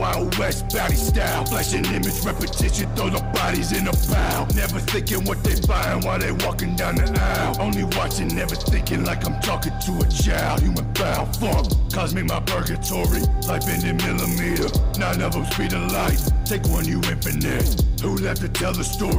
Wild West body style Flashing image, repetition, throw the bodies in a pile Never thinking what they buying while they walking down the aisle Only watching, never thinking like I'm talking to a child Human foul, fuck Cosmic my purgatory, life in a millimeter. Nine of them speed of light, take one you infinite. Who left to tell the story?